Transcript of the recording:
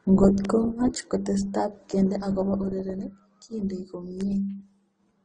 Ngotko much kotestab kende akopo urerenik - kindei komnye.